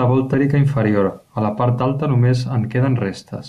la volta semiesfèrica inferior; a la part alta només en queden restes.